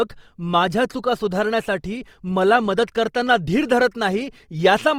माझ्या चुका सुधारण्यासाठी मला मदत करताना धीर धरत नाही, याचा